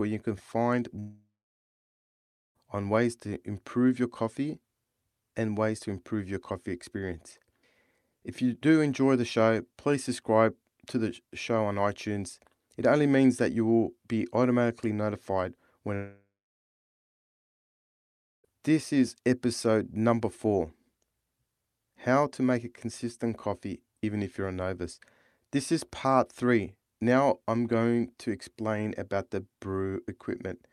where you can find on ways to improve your coffee and ways to improve your coffee experience. If you do enjoy the show, please subscribe to the show on iTunes. It only means that you will be automatically notified when This is episode number four How to make a consistent coffee even if you're a novice. This is part three. Now I'm going to explain about the brew equipment.